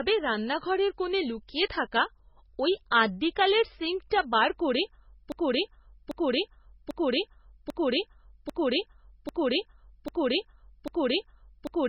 রান্নাঘরের কোণে লুকিয়ে থাকা ওই আদ্যিকালের সিঙ্কটা বার করে